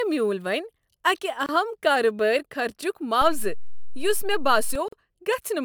میوٗل وٕنی اکہ اہم کاربٲری خرچک معاوضہٕ یس مےٚ باسیوو گژھہ نہٕ